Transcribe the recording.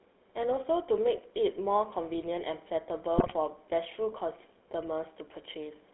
and also to make it more convenient and palatable for bashful customers to purchase